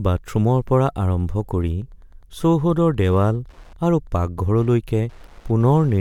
বাথৰুমৰ পৰা আৰম্ভ কৰি চৌহদৰ দেৱাল আৰু পাকঘৰলৈকে পুনৰ